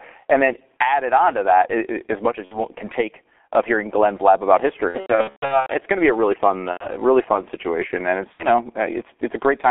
and then added on to that as much as you can take of hearing Glenn blab about history. So it's uh, it's going to be a really fun, uh, really fun situation, and it's know uh, it's it's a great time.